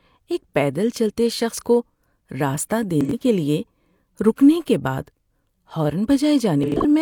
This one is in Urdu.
ایک پیدل چلتے شخص کو راستہ دینے لیے رکنے کے بعد ہارن بجائے جانے پر میں